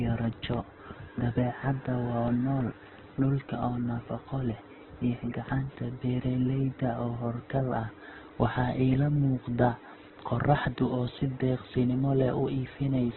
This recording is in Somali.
iyo rajo. Dabeecadda oo nool, dhulka oo nafaqo leh, iyo gacanta beeraleyda oo hawlkar ah. Waxaa ila muuqda qorraxdu oo si deeqsinimo leh u ifinaysa